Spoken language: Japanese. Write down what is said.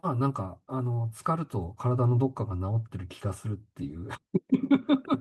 あ、なんか、あの、浸かると体のどっかが治ってる気がするっていう、